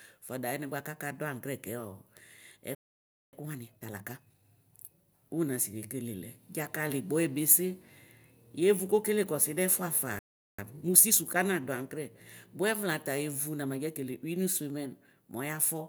fʋadʋ alɛnɛ kakadʋ agrɛ kɛɔ, ɛkʋwanɩ talaka konasi kekelɛ dzakali gbɔyebese yevʋ kokele kɔsidɛfʋa, faa mʋ ʋsisʋ kamadʋ agrɛ bʋɛvlata evʋ namadza kele uinsemɛn mɔyafɔ